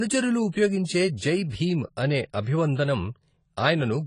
అనుచరులు ఉపయోగించే జై భీమ్ అనే అభివందనం ఆయనను